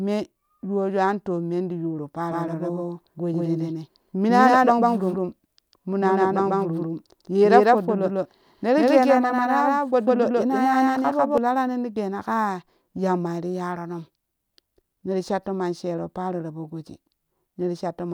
yuwaju antom menti yuru paro rapo goji rene minano ɓan vurum munano ɓanvurum yera fodɗilo neri gena manara ya toɗɗilo yena yani ƙa po gulara nenti gena ƙaa yammai ri yaronom neri sha tomon shero parora po goji neri sha tomon